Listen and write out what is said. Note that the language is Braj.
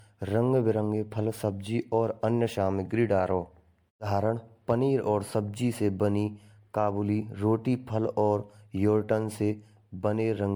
रंग-बिरंगे फल, सब्जी और अन्य सामग्री डालो। दही, पनीर और सब्जी से बनी काबुली रोटी फल और दही से बने